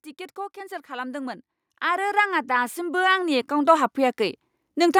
टिकेटखौ केन्सेल खालामदोंमोन आरो रांआ दासिमबो आंनि एकाउन्टाव हाबफैयाखै। नोंथाङा